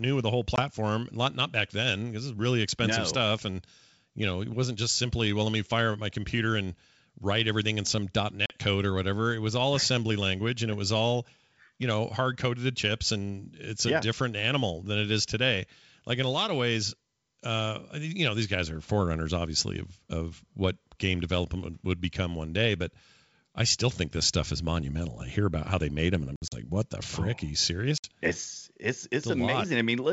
new with a whole platform. Not not back then because it's really expensive no. stuff, and you know it wasn't just simply well, let me fire up my computer and write everything in some .NET code or whatever. It was all assembly language, and it was all you know, hard coded chips, and it's a yeah. different animal than it is today. Like in a lot of ways, uh, you know, these guys are forerunners, obviously, of of what game development would become one day. But I still think this stuff is monumental. I hear about how they made them, and I'm just like, what the frick? Are you serious? It's it's it's, it's amazing. Lot. I mean, let's